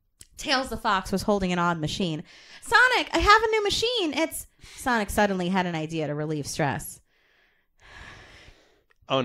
Tails the Fox was holding an odd machine. Sonic, I have a new machine. It's Sonic suddenly had an idea to relieve stress. Oh